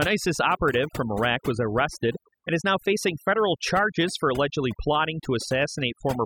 An ISIS operative from Iraq was arrested and is now facing federal charges for allegedly plotting to assassinate former